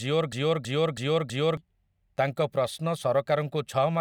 ତାଙ୍କ ପ୍ରଶ୍ନ ସରକାରଙ୍କୁ ଛଅ